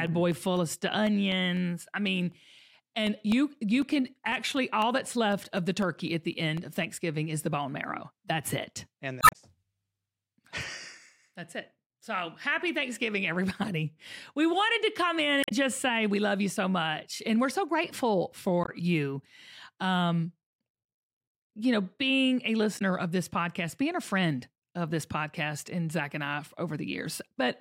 mm. boy full of st- onions. I mean and you you can actually all that's left of the turkey at the end of Thanksgiving is the bone marrow. That's it. And this. that's it. So happy Thanksgiving, everybody. We wanted to come in just say we love you so much. And we're so grateful for you. Um, you know, being a listener of this podcast, being a friend of this podcast and Zac and I over the years. But